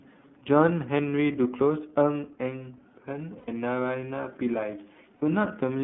John Henry Duclos Ng Eng Hen and Naraina Pillai YOU Are not familiar